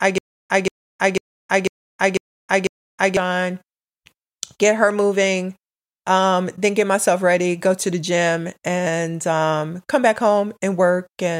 Sunshine, get her moving, um, then get myself ready, go to the gym, and um, come back home and work, and